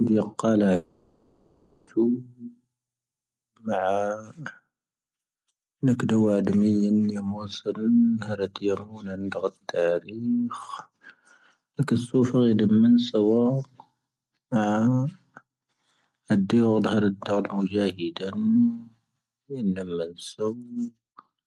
ⴷⵓⴽⴰ ⵍⴰⵀⵉⵏ ⵙⵓ ⵎⴰ ⴰⴰⴽ ⵏⵓⴽ ⴷⴰⵡⴰ ⴷⵓⵢⵢⵉⵏ ⵏⵉⵎoⵡⴰⵙⵙⴰⵔⵓⵏ ⵣⴰⵀⴰⵔⴰⵜ ⵢⴻⵔⵎⵓⵏⴰⵏ ⵏⴰⴽⴰⵙⵙⵓⴼⴰⵔⵜ ⵎⵉⵏ ⵙⴰⵡⴰⴽ ⴰⵜⵜⴻⵔⵉ ⵎⵓⵊⴰⵀⵉⴷⴰⵏ ⵡⴰⴻⵏⴷⴰ ⵎⴰⵏⵙⵓⵔ ⵙⵉⵙⵜⴰ ⵏⴰⵇⵇⴻⵏ